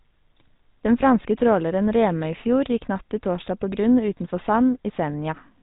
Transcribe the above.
Den franske tråleren «Remøyfjord» gikk natt til torsdag på grunn utenfor Sand i Senja.